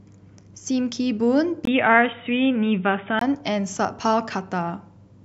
Sim Kee Boon B R Sreenivasan and Sat Pal Khattar